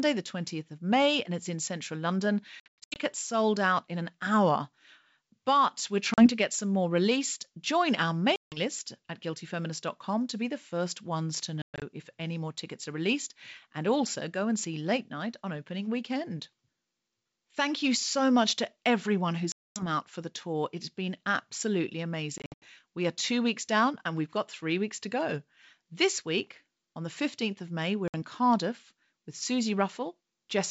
the 20th of May, and it's in central London. Tickets sold out in an hour but we're trying to get some more released. Join our mailing list at guiltyfeminist.com to be the first ones to know if any more tickets are released, and also go and see Late Night on opening weekend. Thank you so much to everyone who's out for the tour. It's been absolutely amazing. We are two weeks down and we've got three weeks to go. This week, on the 15th of May, we're in Cardiff with Suzi Ruffell, Jess